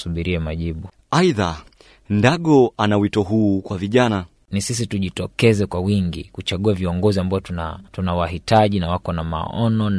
wasubirie majibu. Aidha, Ndago ana wito huu kwa vijana ni sisi tujitokeze kwa wingi kuchagua viongozi ambao tunawahitaji tuna na wako na maono